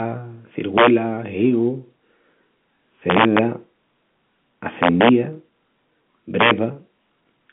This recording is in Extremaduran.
cirgüela, higu, cereza, acendía, breva,